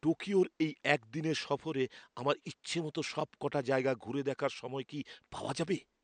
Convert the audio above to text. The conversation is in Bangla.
টোকিওর এই একদিনের সফরে আমার ইচ্ছামতো সবকটা জায়গা ঘুরে দেখার সময় কি পাওয়া যাবে?